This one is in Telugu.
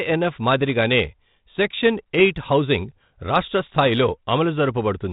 టీఏఎన్ఎఫ్ మాదిరిగానే సెక్షన్ ఎయిట్ హౌసింగ్ రాష్ట్ర స్థాయిలో అమలు జరుపబడుతుంది.